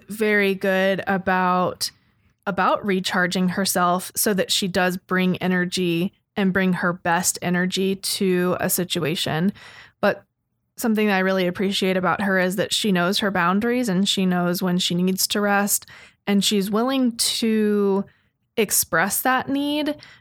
very good about about recharging herself so that she does bring energy and bring her best energy to a situation. But something that I really appreciate about her is that she knows her boundaries and she knows when she needs to rest and she's willing to express that need